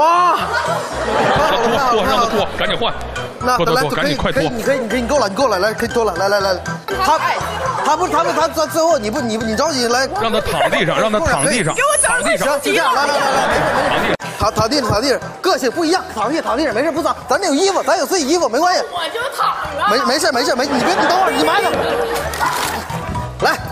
哇，让脱让我脱赶紧换，那得来赶紧快脱，你可以你可以你够了你够了来可以脱了来来来，他他不他不他最最后你不你不你着急来，让他躺地上让他躺地上，躺地上，行，就这样，来来来来，躺地上。躺躺地上，躺地上，个性不一样。躺地上，躺地上，没事，不脏。咱有衣服，咱有自己衣服，没关系。我就躺了。没没事没事没你别你等会儿，你慢点。来，